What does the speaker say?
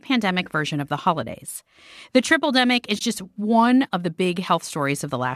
pandemic version of the holidays. The triple demic is just one of the big health stories of the last